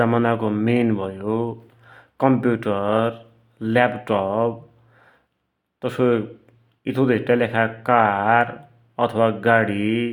जमानाको मेन भयो, computer, laptop, तसोइ यथउथ हिट्टाकीलेखा कार, अथवा गाडी,